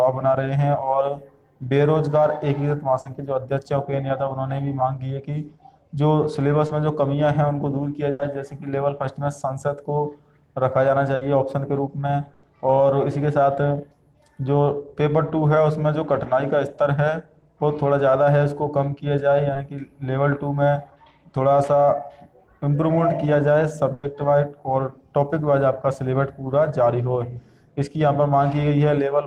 दबाव बना रहे हैं और बेरोजगार एकीकृत महासंघ के जो अध्यक्ष हैं उपेन्द्र यादव उन्होंने भी मांग की है कि जो सिलेबस में जो कमियां हैं उनको दूर किया जाए जैसे कि लेवल फर्स्ट में संसद को रखा जाना चाहिए ऑप्शन के रूप में और इसी के साथ जो पेपर टू है उसमें जो कठिनाई का स्तर है वो थोड़ा ज़्यादा है उसको कम किया जाए यानी कि लेवल टू में थोड़ा सा इम्प्रूवमेंट किया जाए सब्जेक्ट वाइज और टॉपिक वाइज आपका सिलेबस पूरा जारी हो इसकी यहाँ पर मांग की गई है लेवल